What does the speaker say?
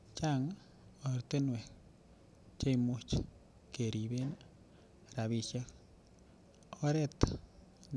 chang' ortinwek che imuch keriben rapishek oret